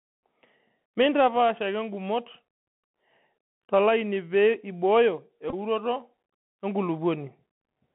mitampaasha ake ingumot tolaini pee ibooyo euroto enkulupuoni